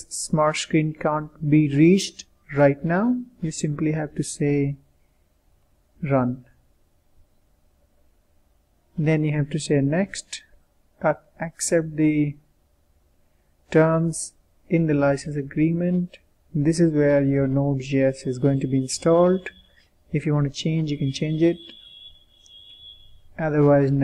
smart screen can't be reached right now you simply have to say run then you have to say next accept the terms in the license agreement this is where your node.js is going to be installed if you want to change you can change it otherwise